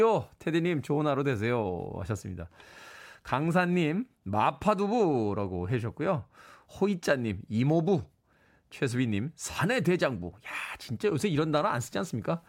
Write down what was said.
테디님 좋은 하루 되세요. 하셨습니다. 강사님 마파두부라고 해주셨고요. 호이짜님 이모부. 최수빈님 산의 대장부. 야 진짜 요새 이런 단어 안 쓰지 않습니까?